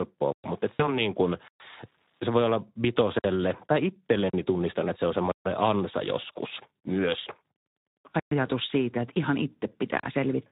helppoa, mutta se niin kuin, se voi olla vitoselle tai itselleni tunnistan, että se on semmoinen ansa joskus myös – ajatus siitä, että ihan itse pitää selvittää